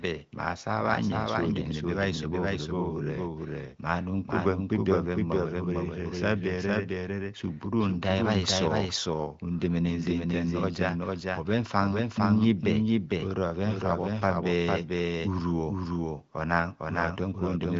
be ma sa bhanye so demene be bha hiso bho hora, ma num gwa mkpe be bhoven mma bha hobhara rehara sabe bhahobharare suhuruntai bha hizo undemene nzentanor oja bhoven fa nyibe ora bhoven fa bho pa be uru ona ora hotom